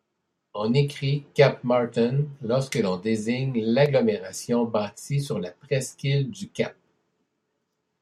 On écrit Cap-Martin lorsque l’on désigne l'agglomération bâtie sur la presqu'île du cap.